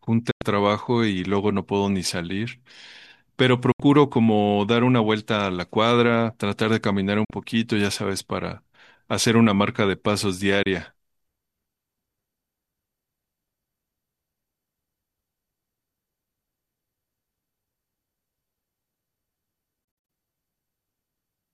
junta trabajo y luego no puedo ni salir. Pero procuro como dar una vuelta a la cuadra, tratar de caminar un poquito, ya sabes, para hacer una marca de pasos diaria.